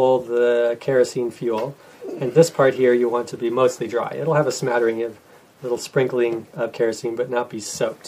hold the kerosene fuel. And this part here you want to be mostly dry. It'll have a smattering of little sprinkling of kerosene, but not be soaked.